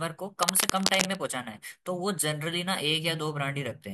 को कम से कम टाइम में पहुंचाना है तो वो जनरली ना एक या दो ब्रांड ही रखते हैं